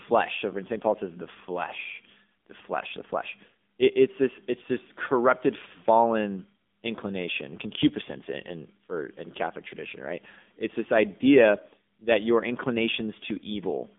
flesh. So when St. Paul says the flesh, the flesh, the flesh, it, it's this, it's this corrupted, fallen inclination, concupiscence in, in, for in Catholic tradition, right? It's this idea that your inclinations to evil